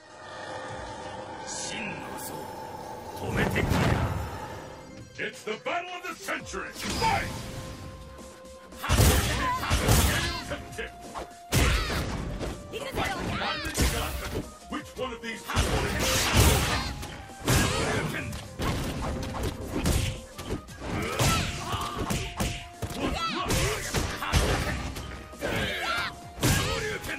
It's the battle of the century! Fight! Which one of these